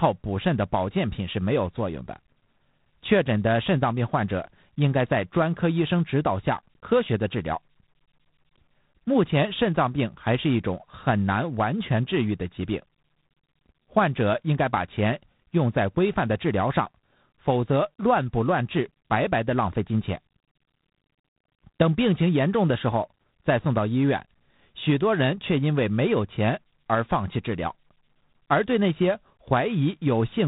靠补肾的保健品是没有作用的。确诊的肾脏病患者应该在专科医生指导下科学的治疗。目前，肾脏病还是一种很难完全治愈的疾病，患者应该把钱用在规范的治疗上，否则乱补乱治，白白的浪费金钱。等病情严重的时候再送到医院。许多人却因为没有钱而放弃治疗，而对那些怀疑有性